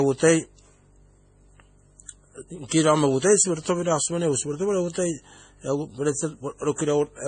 egu toi nkiro ama egu toi sipoioto pei ako sosopenii amo egu toi siporotopei egu toi peresiere porukiro